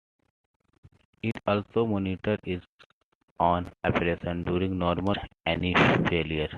It also monitors its own operation during normal any failures.